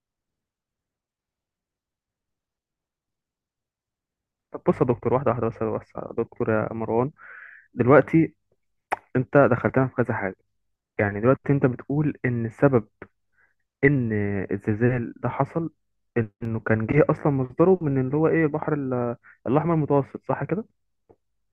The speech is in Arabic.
طب بص يا دكتور واحدة واحدة بس بس يا دكتور يا مروان دلوقتي انت دخلتنا في كذا حاجة يعني دلوقتي انت بتقول ان السبب ان الزلزال ده حصل انه كان جه اصلا مصدره من اللي هو ايه البحر ال- الاحمر المتوسط صح كده